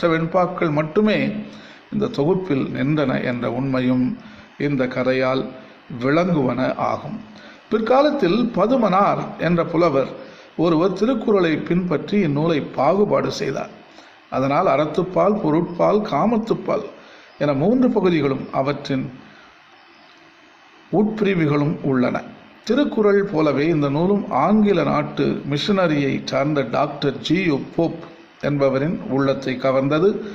வெண்பாக்கள் மட்டுமே இந்த தொகுப்பில் நின்றன என்ற உண்மையும் இந்த கதையால் விளங்குவன ஆகும் பிற்காலத்தில் பதுமனார் என்ற புலவர் ஒருவர் திருக்குறளை பின்பற்றி இந்நூலை பாகுபாடு செய்தார் அதனால் அறத்துப்பால் பொருட்பால் காமத்துப்பால் என மூன்று பகுதிகளும் அவற்றின் உட்பிரிவுகளும் உள்ளன திருக்குறள் போலவே இந்த நூலும் ஆங்கில நாட்டு மிஷனரியை சார்ந்த டாக்டர் ஜி யு போப் என்பவரின் உள்ளத்தை கவர்ந்தது